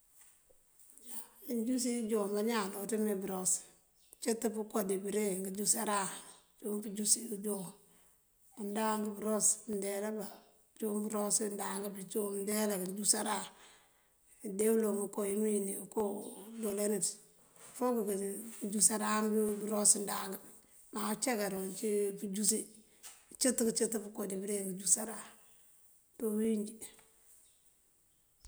Injúsi injon, bañaan jooţëme bëros, këëncët pënko dí bëreŋ këënjúsaran cíwun pënjúsi pëënjon ngun. Ndank bëros mëëndeela mbá, cíwun bëros ndank, cíwun mëëdeela këënjúsaran. Mëënde uloŋ ko uwí mëëwín oko ndolaníiţ fok këënjúsëran bëros ndank. Má ucak ajoon cí pënjúsi këëncët këëncët pëënko dí bëreŋ këënjúsaran ţí bí.